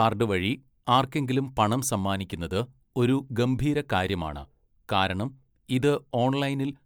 Card വഴി ആർക്കെങ്കിലും പണം സമ്മാനിക്കുന്നത് ഒരു ഗംഭീര കാര്യമാണ്. കാരണം, ഇത് ഓൺലൈനിൽ